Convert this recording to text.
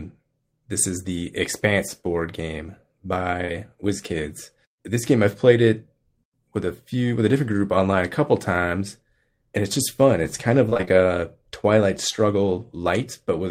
This is the Expanse board game by WizKids. This game I've played it with a few with a different group online a couple times, and it's just fun. It's kind of like a Twilight Struggle light, but with